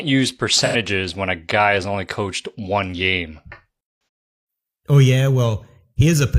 use percentages when a guy has only coached one game. Oh, yeah. Well, here's a